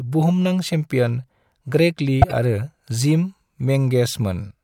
"बुहुमनां champion", Greg Lee आरो Jim मेंगेसमोन।